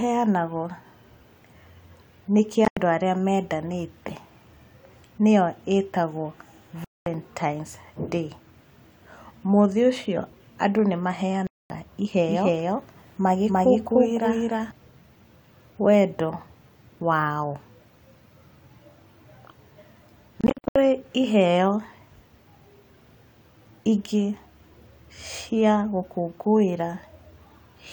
kĩheanagwo nĩ kĩa andũ arĩa mendanĩte nĩyo ĩtagwo valentines day, mũthĩ ũcio andũ nĩmaheanaga iheo magĩkũngũĩra wendo wao. Nĩ kũrĩ iheo ingĩ cia gũkũngũĩra